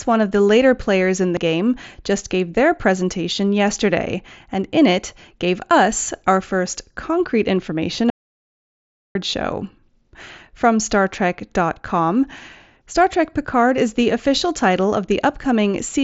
one of the later players in the game, just gave their presentation yesterday, and in it gave us our first concrete information show. From StarTrek.com, Star Trek Picard is the official title of the upcoming